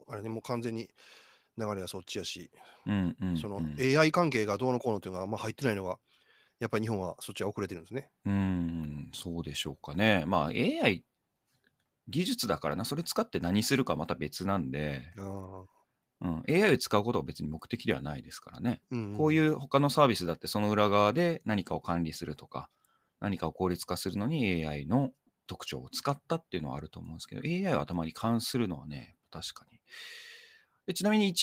あれね、もう完全に流れはそっちやし、うんうんうん、その AI 関係がどうのこうのというのがあ入ってないのが、やっぱり日本はそっちは遅れてるんですね。うん、そうでしょうかね。まあ AI 技術だからな、それ使って何するかまた別なんで。あうん、AI を使うことは別に目的ではないですからね、うんうん、こういう他のサービスだってその裏側で何かを管理するとか何かを効率化するのに AI の特徴を使ったっていうのはあると思うんですけど AI を頭に関するのはね確かにでちなみに1